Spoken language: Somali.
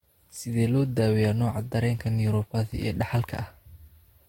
Sidee loo daweeyaa nooca dareenka neuropathy ee dhaxalka ah?